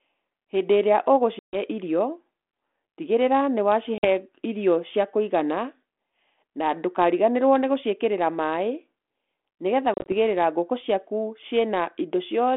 Hĩndĩ ĩrĩa ũgũcihe irio, tigĩrĩra nĩwacihe irio cia kũigana, na ndũkariganĩrwo nĩ gũciĩkĩrĩra maaĩ, nĩgetha gũtigĩrĩra ngũkũ ciaku ciĩna indo ciothe